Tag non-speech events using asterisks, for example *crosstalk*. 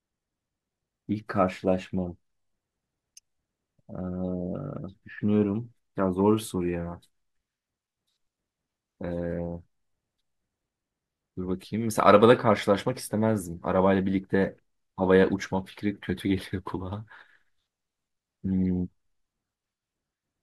İlk karşılaşmam. Ee, düşünüyorum. Ya zor bir soru ya. Ee, dur bakayım. Mesela arabada karşılaşmak istemezdim. Arabayla birlikte havaya uçma fikri kötü *laughs* geliyor kulağa. Hmm,